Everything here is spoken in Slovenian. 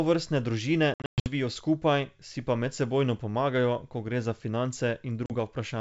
Tovrstne družine ne živijo skupaj, si pa medsebojno pomagajo, ko gre za finance in druga vprašanja.